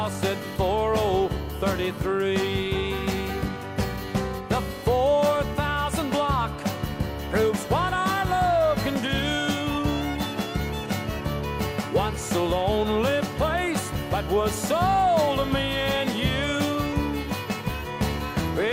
at 4033. The 4000 block proves what I love can do. Once a lonely that was sold to me and you.